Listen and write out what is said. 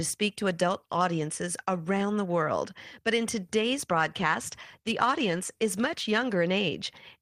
speak to adult audiences around the world, but in today's broadcast, the audience is much younger in age.